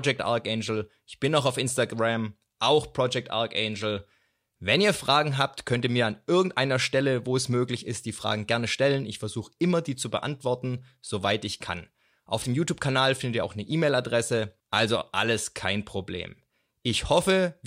Archangel. Ich bin auch auf Instagram, auch Project Archangel. Wenn ihr Fragen habt, könnt ihr mir an irgendeiner Stelle, wo es möglich ist, die Fragen gerne stellen. Ich versuche immer, die zu beantworten, soweit ich kann. Auf dem YouTube-Kanal findet ihr auch eine E-Mail-Adresse, also alles kein Problem. Ich hoffe,